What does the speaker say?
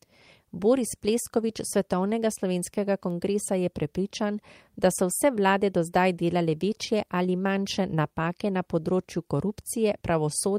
Boris Pleskovič s Svetovnega slovenskega kongresa je prepričan, da so vse vlade do zdaj delale večje ali manjše napake na področju korupcije, pravosodja